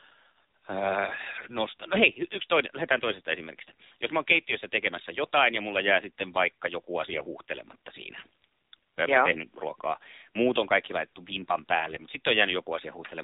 ää, nostaa. No hei, yksi toinen, lähdetään toisesta esimerkistä. Jos mä oon keittiössä tekemässä jotain ja mulla jää sitten vaikka joku asia huhtelematta siinä, Mä oon tehnyt ruokaa. Muut on kaikki laitettu vimpan päälle, mutta sitten on jäänyt joku asia huuttelematta.